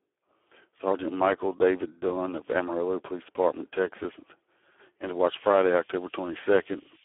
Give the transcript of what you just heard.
Sergeant Michael David Dunn of Amarillo Police Department, Texas, and to watch Friday, October 22nd,